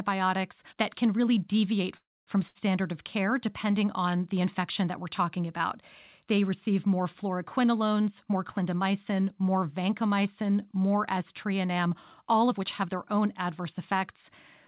antibiotics that can really deviate from standard of care depending on the infection that we're talking about. They receive more fluoroquinolones, more clindamycin, more vancomycin, more aztreonam, all of which have their own adverse effects.